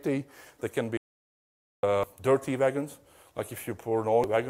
There can be uh, dirty wagons. Like if you pour an oil wagon,